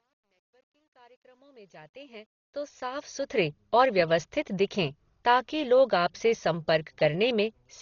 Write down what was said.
आप नेटवर्किंग कार्यक्रमों में जाते हैं तो साफ सुथरे और व्यवस्थित दिखें ताकि लोग आपसे संपर्क करने में